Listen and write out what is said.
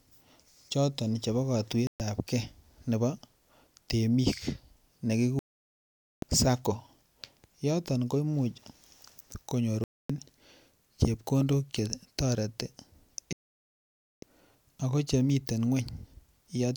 choton chebo katuet ap kee nebo temik nikugeree sacco. Yoton ko imuch konyorunen chepkondok che toreti ako che miten ng'uny